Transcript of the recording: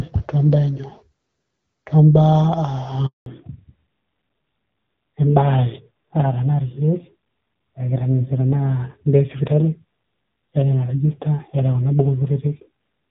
mbaa ebaare, naa ibaa e sipiitali too kuna bukui kutitik